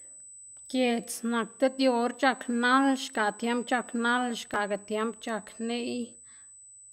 giedz nak diꞌt yu or c̲h̲ak nal, xgaꞌ tiemb c̲h̲ak nal, xgaꞌga tiemb c̲h̲ak neꞌy.